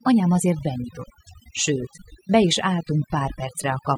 anyám azért benyitott, sőt, be is álltunk pár percre a